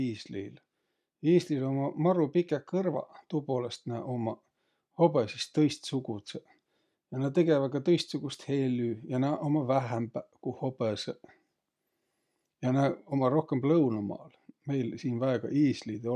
iisliil. Iisliil ummaq maru pikäq kõrvaq. Tuupoolõst nä ummaq hobõsist tõistsugudsõq. Ja nä tegeväq ka tõistsugust hellü ja nä ummaq vähämbäq ku hobõsõq. Ja nä ummaq rohkõmb lõunõmaal. Meil siin väega iisliid